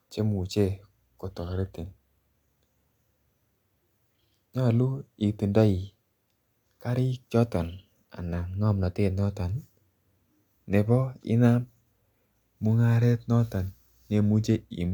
chemuche kotoretin nyoluu itindoi karik choton anan ngomnotet noton nebo inam mungaret noton nemuche